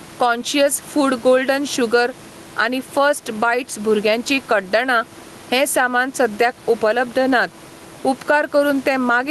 conscious food golden sugar आनी first bites भुरग्यांची कड्डणां हें सामान सद्याक उपलब्ध नात, उपकार करून ते मागीर